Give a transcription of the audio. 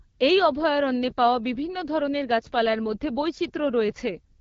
এই অভয়ারণ্যে পাওয়া বিভিন্ন ধরনের গাছপালার মধ্যে বৈচিত্র্য রয়েছে।